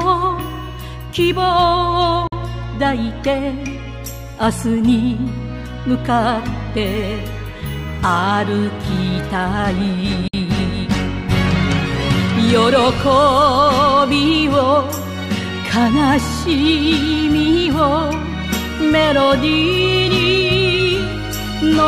も希望を抱いて明日に向かって歩きたい喜びを悲しみをメロディーに乗